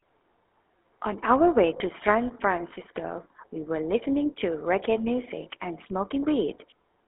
On our way to San Francisco, we were listening to reggae music and smoking weed.